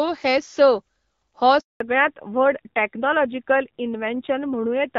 हे स, हो सगळ्यांत व्हड टॅक्नॉलॉजिकल इन्वॅन्शन म्हणूं येता.